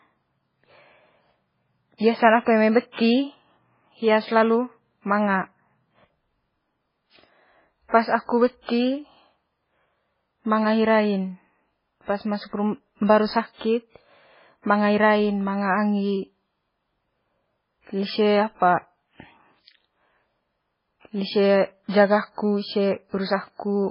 biasa aku eme beti hia selalu manga pas aku beti manga hi rain pas masuk nbaru sakkit manga hi rain manga hi angi lise apa lise jaga aku lise urus aku